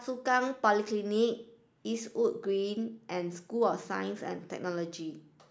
Chu Kang Polyclinic Eastwood Green and School of Science and Technology